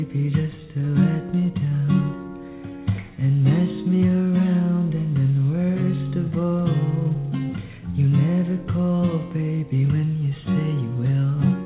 baby, just to let me down and mess me around, and then worst of all, you never call, baby, when you say you will.